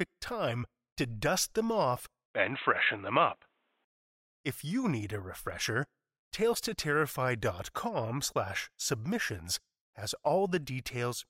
time to dust them off and freshen them up. If you need a refresher, talestoterrify.com slash submissions has all the details